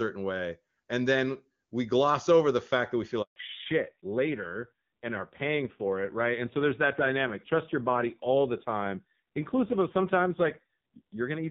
certain way. And then we gloss over the fact that we feel shit later and are paying for it, right? And so there's that dynamic. Trust your body all the time, inclusive of sometimes like you're going to eat